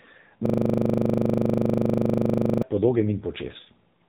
po dolgem in po čez.